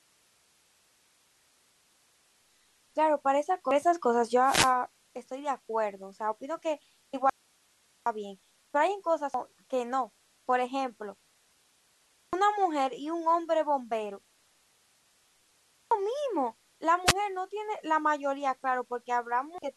Claro, para esa co- para esas cosas yo ah, estoy de acuerdo, o sea, opino que igualdad bien, pero hay en cosas como que no. Por ejemplo, una mujer y un hombre bombero, mismo. La mujer no tiene la mayoría, claro, porque habrá que